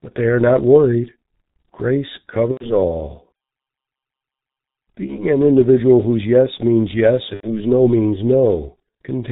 But they are not worried. Grace covers all. Being an individual whose yes means yes no means no, contains